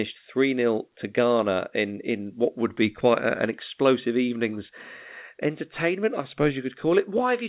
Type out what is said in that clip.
3 0 to Ghana in, in what would be quite a, an explosive evening's entertainment, I suppose you could call it. Why have you